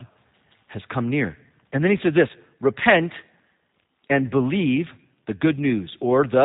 has come near. And then he says this repent and believe the good news or the